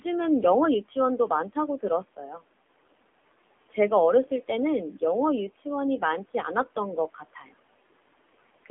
요즘은 영어 유치원도 많다고 들었어요. 제가 어렸을 때는 영어 유치원이 많지 않았던 것 같아요.